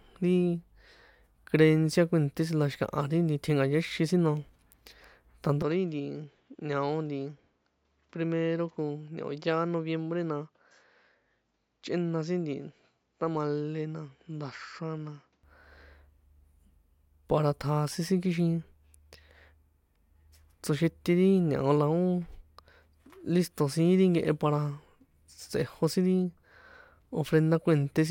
ri creencia kuènṭé sin la xikaha ri nti tjenkayaxin sin, na tanto ri nti ña̱o nti primero ko ña̱o yaá noviembre, na chꞌena sin nti tamale na, nda̱xran na, para tjasin sin kixin tsoxete ri ña̱o a la ó lísṭo̱ siín ri nkehe para tsꞌejo sin ri ofrenda kuènṭé